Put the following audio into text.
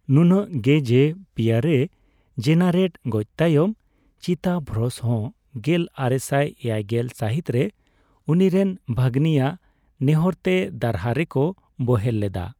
ᱱᱩᱱᱟᱹᱜ ᱜᱮ ᱡᱮ ᱯᱤᱭᱮᱨᱮ ᱡᱮᱱᱟᱨᱮᱴ ᱜᱚᱡ ᱛᱟᱭᱚᱢ ᱪᱤᱛᱟᱵᱷᱚᱨᱥ ᱦᱚᱸ ᱜᱮᱞ ᱟᱨᱮᱥᱟᱭ ᱮᱭᱟᱭᱜᱮᱞ ᱥᱟᱹᱦᱤᱛ ᱨᱮ ᱩᱱᱤᱨᱮᱱ ᱵᱷᱟᱹᱜᱽᱱᱤ ᱟᱜ ᱱᱮᱦᱚᱸᱨ ᱛᱮ ᱫᱟᱨᱦᱟ ᱨᱮᱠᱚ ᱵᱳᱦᱮᱞ ᱞᱮᱫᱟ ᱾